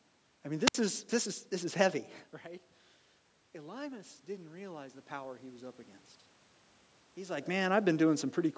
I mean, this is, this is, this is heavy, right? Elymas didn't realize the power he was up against. He's like, man, I've been doing some pretty